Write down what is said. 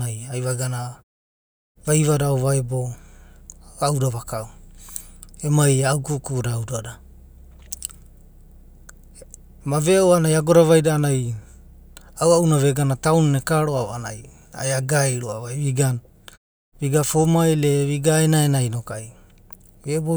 a’anana ai vagana. vaiua da aodadai vaebo auda vakau emai au kuku da audada. Ema veo a’anana agoda vaida aua’u na vegana taun ekaroa’ua a’anana ai gai roa’ua, ai vigana. vigana for mail a vigana aenai ai. viebo